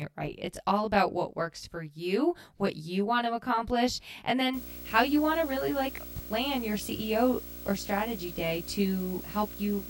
it right. It's all about what works for you, what you want to accomplish, and then how you want to really like plan your CEO or strategy day to help you